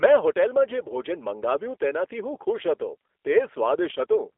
મેં હોટલમાં જે ભોજન મંગાવ્યું તેનાથી હું ખુશ હતો. તે સ્વાદિષ્ટ હતું.